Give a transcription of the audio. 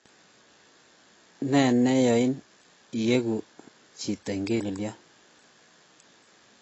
Ne neyani iweku chito ingelelyot?